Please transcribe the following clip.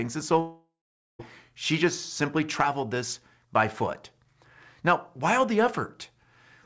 things. And so, she just simply traveled this by foot. Now, all the effort why